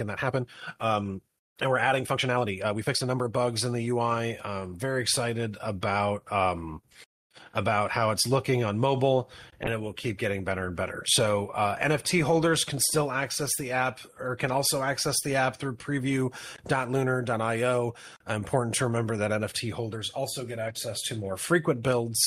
that happen. Um, and we're adding functionality. Uh, we fixed a number of bugs in the UI. I'm um, very excited about um, about how it's looking on mobile, and it will keep getting better and better. So uh, NFT holders can still access the app, or can also access the app through preview.lunar.io. Important to remember that NFT holders also get access to more frequent builds